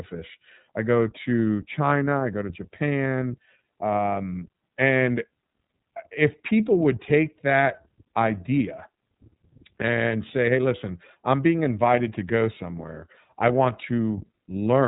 fish. I go to China, I go to Japan. Um, and if people would take that idea and say, hey, listen, I'm being invited to go somewhere, I want to